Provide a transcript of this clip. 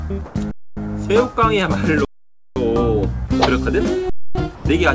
새우깡이야말로 그렇거든?